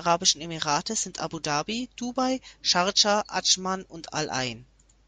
Arabischen Emirate sind Abu Dhabi, Dubai, Schardscha, Adschman und Al-Ain.